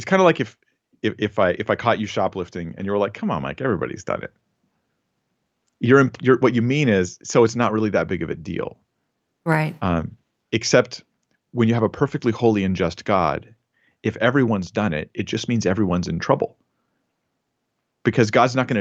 kind of like if if, if I if I caught you shoplifting and you were like, "Come on, Mike, everybody's done it." You're, you're what you mean is so it's not really that big of a deal, right? Um, except when you have a perfectly holy and just God, if everyone's done it, it just means everyone's in trouble. Because God's not going to